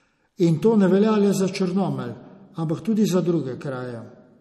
In to ne velja le za Črnomelj, ampak tudi za druge kraje.